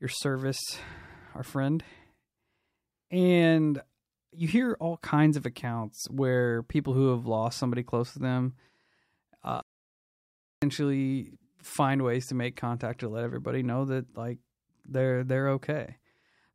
your service, our friend. And you hear all kinds of accounts where people who have lost somebody close to them, uh, essentially find ways to make contact to let everybody know that like they're they're okay.